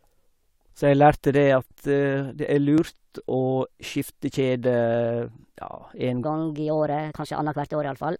Så jeg lærte det at det er lurt å skifte kjede, ja, en gang i året, kanskje annethvert år i alle fall.